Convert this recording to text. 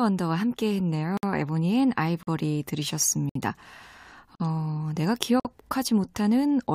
원더와 함께 했네요. 에보니 앤 아이버리 들으셨습니다. 어, 내가 기억하지 못하는